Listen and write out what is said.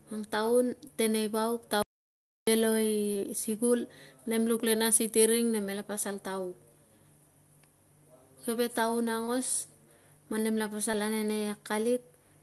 Mang taun teneivauk, taun belo i sikul, nem luk le na sitiring nemela pasal ta uk. Keve taun aungos man nemla pasal ane nei akalit,